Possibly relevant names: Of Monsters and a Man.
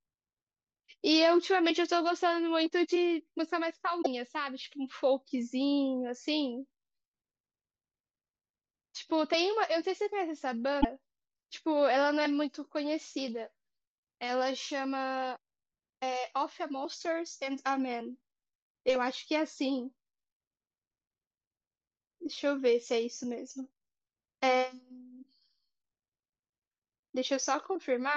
E eu, ultimamente eu tô gostando muito de música mais calminha, sabe? Tipo um folkzinho, assim. Tipo, tem uma. Eu não sei se você conhece essa banda. Tipo, ela não é muito conhecida. Ela chama é, Of a Monsters and a Man. Eu acho que é assim. Deixa eu ver se é isso mesmo. Deixa eu só confirmar.